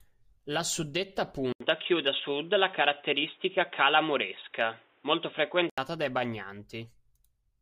La suddetta punta chiude a sud la caratteristica Cala Moresca, molto frequentata dai bagnanti.